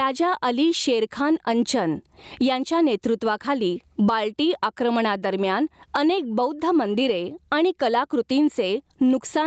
राजा अली शेरखान अंचन यांच्या नेतृत्वाखाली बाल्टी आक्रमणादरम्यान अनेक बौद्ध मंदिरे आणि कलाकृतींचे नुकसान